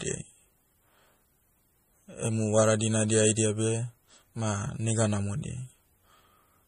Emu vara dinadia haidia beh, ma, nega namodiai.